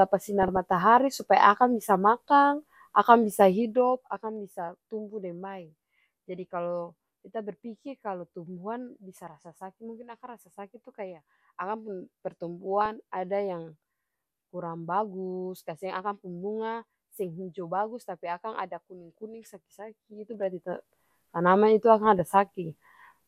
dapa sinar matahari supaya akang bisa makang, akang bisa hidop akang bisa tumbnu deng bae. Jadi kalu beta berpikir kalu tumbuhan bisa rasa saki mungkin akang rasa saki tuh kaya akang pung pertumbuhan ada yang kurang bagus kaseng akang pung bunga seng hijau bagus akang ada kuning-kuning saki-saki itu bererti ta-tanaman itu akang ada saki,